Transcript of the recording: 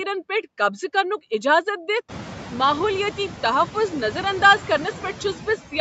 پیٹھ قبضہٕ کرنک اجازت دتھ ماحولیٲتی تحفظ نظر انداز کرنس پیٹھ چھُس بہ